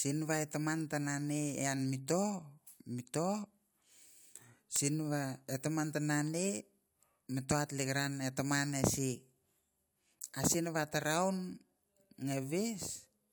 Sin va e tamam ta nane ian mi to, mi to, sin va e taman ta nane, mi to ah teleikiran va e taman esi. Asin vata raon nge veise,